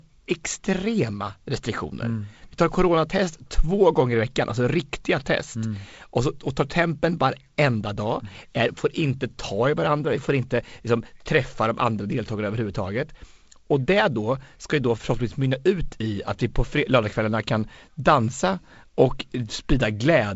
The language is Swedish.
extrema restriktioner. Mm tar coronatest två gånger i veckan, alltså riktiga test. Mm. Och, så, och tar tempen varenda dag, är, får inte ta i varandra, får inte liksom, träffa de andra deltagarna överhuvudtaget. Och det då ska ju då förhoppningsvis mynna ut i att vi på lördagskvällarna kan dansa och sprida glädje